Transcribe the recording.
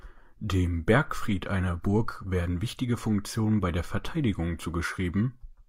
Dem Bergfried einer Burg werden wichtige Funktionen bei der Verteidigung zugeschrieben.